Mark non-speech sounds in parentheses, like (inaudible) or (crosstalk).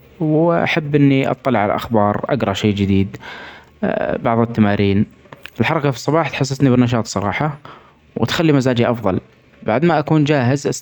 و (hesitation) أحب إني أطلع علي الأخبار أقراء شئ جديد (hesitation) بعض التمارين. الحركة في الصباح تحسسني بالنشاط الصراحة, وتخلي مزاجي أفضل بعد ما أكون جاهز